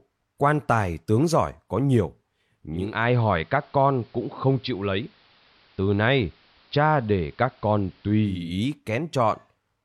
quan tài tướng giỏi có nhiều nhưng ai hỏi các con cũng không chịu lấy từ nay cha để các con tùy ý kén chọn